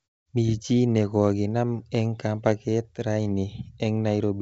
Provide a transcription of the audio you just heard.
Mii chi nekokinam eng kambaket raini eng Nairobi